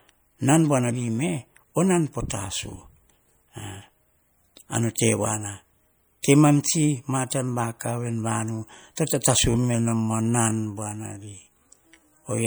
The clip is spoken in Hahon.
Nan buanavi me, o nan po tasu a no te voana. Emam tsi, en vanu, to tatasu tsuk noma o nan buanavi, oyio